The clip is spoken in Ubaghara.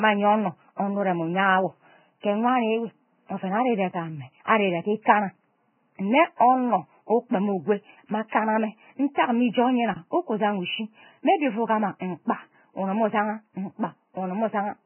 anyar awo arem onno onno urem inye wo ke wani ewe oven ari ire gam amme ari ire ke ikana nne anno ikpem ukwe gima akana mme nta mme ije anyina uku jaja ushi maybe ufu igima nkpa unumu usanga ungamma